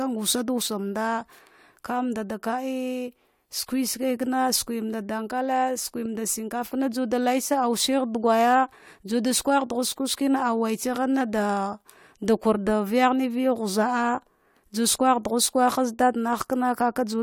wusedu wu sumanda kamada da ka ei suke sue kana sukemark durkada sukemanda skakatakana juwa da la yesagha ah wuse da gwaya diwa da sughah darghu sukwa suena wai au tsaghe, nada kurda vaghane ciya ghiza'a ja skwagh dugh sukwa haz dada nad kana kakadaw